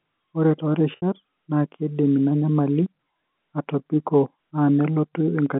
ore torishat, na kidim ina nyamali atobiko na nelotu